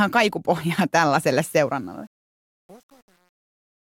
kaikupohjaa tällaiselle seurannalle. Voisiko tähän